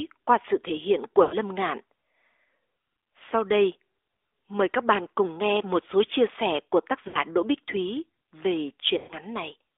qua sự thể hiện của Lâm Ngạn. Sau đây, mời các bạn cùng nghe một số chia sẻ của tác giả Đỗ Bích Thúy về truyện ngắn này.